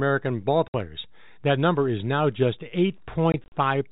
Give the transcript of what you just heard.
American ballplayers. That number is now just 8.5%.